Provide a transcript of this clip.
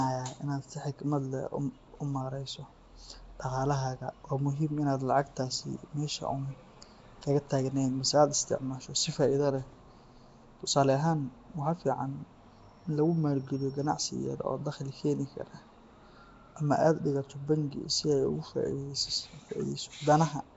in aad si xikmad leh u maareyso dhaqaalahaaga. Waa muhiim in aan lacagtaasi meesha uun kaga taagnayn, balse aad isticmaasho si faa’iido leh. Tusaale ahaan, waxaa fiican in lagu maalgeliyo ganacsi yar oo dakhli keeni kara ama aad dhigato bangi si ay ugu faa’iideyso danaha